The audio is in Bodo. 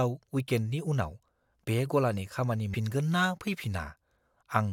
विकेन्डनि उनाव बे गलानि खामानि फैफिनगोन ना फैफिना आं